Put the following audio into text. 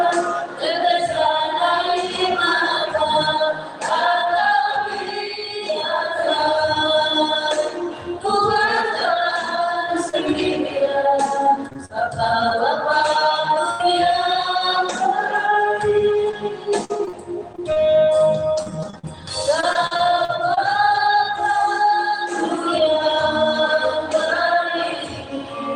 Thank you.